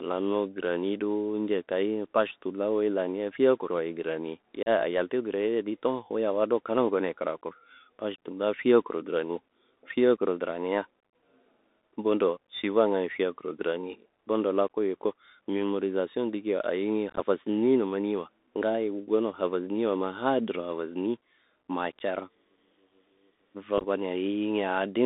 nannu krani dowo ña kayiyeni paš tullo wuyi lannia fiakuro wayi krani. Yayi ayalca krayei yadi tunu, wuyi awo do klan gonia kiraku paš tulla fiakuro krani. Fiakuro krania, budu suvangaye fiakuru krani, budu laku yuku memorisasiwo dikiwa ayinge hafasni maniwa ngaayo gonu hafasniwa ma hadurro hafasni ma car ayinge awo dim